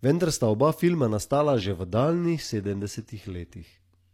Vendar sta oba filma nastala že v daljnih sedemdesetih letih.